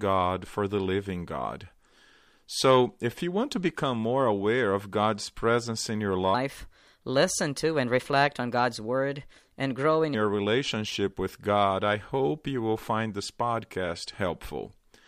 God, for the living God. So, if you want to become more aware of God's presence in your life, listen to and reflect on God's Word and grow in your relationship with God, I hope you will find this podcast helpful.